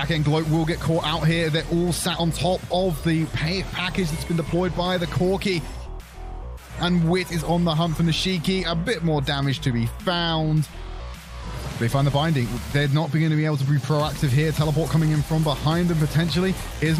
back end. Gloat will get caught out here. They're all sat on top of the package that's been deployed by the Corky. And Wit is on the hunt from the Shiki. A bit more damage to be found. They find the binding. They're not going to be able to be proactive here. Teleport coming in from behind them potentially. Is